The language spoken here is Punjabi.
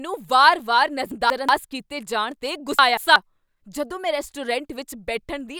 ਵਾਰ ਵਾਰ ਨਜ਼ਰਅੰਦਾਜ਼ ਕੀਤੇ ਜਾਣ 'ਤੇ ਗੁੱਸਾ ਆਇਆ, ਜਦੋਂ ਮੈਂ ਰੈਸਟੋਰੈਂਟ ਵਿਚ ਬੈਠਣ ਦੀ